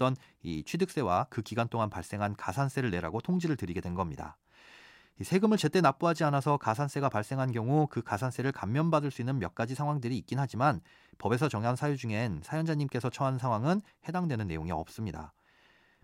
이 취득세와 그 기간 동안 발생한 가산세를 내라고 통지를 드리게 된 겁니다. 세금을 제때 납부하지 않아서 가산세가 발생한 경우 그 가산세를 감면받을 수 있는 몇 가지 상황들이 있긴 하지만 법에서 정한 사유 중엔 사연자님께서 처한 상황은 해당되는 내용이 없습니다.